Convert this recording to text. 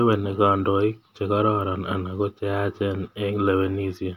Kileweni kandoik che kororon anan ko cheyachen eng' lewenisyet.